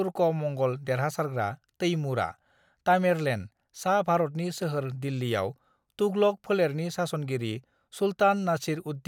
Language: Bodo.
तुर्क-मंगल देरहासारग्रा, तैमूरआ (तामेरलेन) सा-भारतनि सोहोर दिल्लीआव तुगलक फोलेरनि सासनगिरि सुल्तान नासिर-उद-दीन